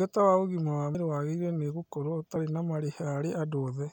wa ũgima wa mwĩrĩ wagĩrĩirwo nĩ gũkorwo ũtari na marĩhi harĩ andu othe